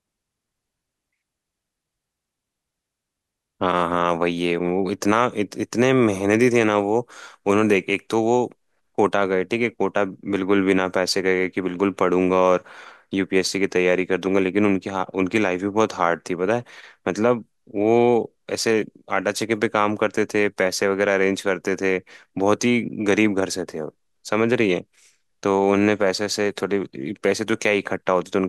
हाँ हाँ वही है वो इतना इत, इतने मेहनती थे ना वो उन्होंने देख एक तो वो कोटा गए ठीक है कोटा बिल्कुल बिना पैसे के गए कि बिल्कुल पढ़ूंगा और यूपीएससी की तैयारी कर दूंगा लेकिन उनकी हा- उनकी लाइफ भी बहुत हार्ड थी पता है मतलब वो ऐसे आटा चक्की पे काम करते थे पैसे वगैरह अरेंज करते थे बहुत ही गरीब घर से थे वो, समझ रही है तो उनने पैसे से थोड़े पैसे तो क्या ही इकट्ठा होते थे उनके